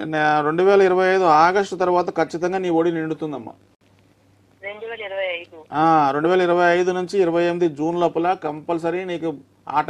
రెండు వేల ఇరవై ఐదు ఆగస్టు తర్వాత ఖచ్చితంగా నీ ఒడి నిండుతుందమ్మా రెండు వేల ఇరవై ఐదు నుంచి ఇరవై ఎనిమిది జూన్ లోపల కంపల్సరీ నీకు ఆ